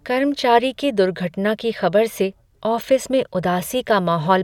कर्मचारी की दुर्घटना की खबर से ऑफिस में उदासी का माहौल